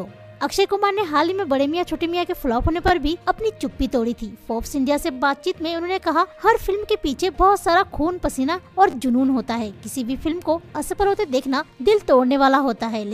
दो अक्षय कुमार ने हाल ही में बड़े मियाँ छोटे मियाँ के फ्लॉप होने पर भी अपनी चुप्पी तोड़ी थी फोर्स इंडिया से बातचीत में उन्होंने कहा हर फिल्म के पीछे बहुत सारा खून पसीना और जुनून होता है किसी भी फिल्म को असफल होते देखना दिल तोड़ने वाला होता है